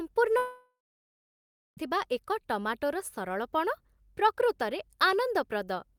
ସମ୍ପୂର୍ଣ୍ଣ ହୋଇଥିବା ଏକ ଟମାଟୋର ସରଳପଣ ପ୍ରକୃତରେ ଆନନ୍ଦପ୍ରଦ।